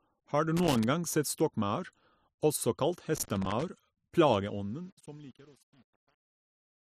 Har du noen gang sett stokkmaur, også kalt hestemaur, plageånden som liker å spise seg inn i